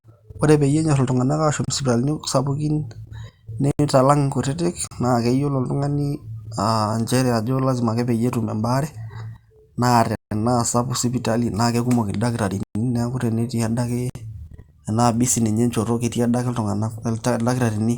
ore peyiee enyor iltunganak aashom isipitalini sapukin, neitalang inkutitik naa keyiolo olrung'ani ajo lazima peyiee etum ebaare. naa tenaa sapuk sipitali naa kekumok ildakitarini. neeku tenetii adake, tenaa busy ninye enchoto ketiia ake ildakitarini